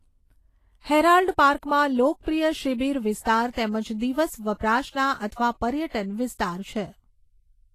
Herald પાર્કમાં લોકપ્રિય શિબિર વિસ્તાર તેમજ દિવસ વપરાશના અથવા પર્યટન વિસ્તાર છે.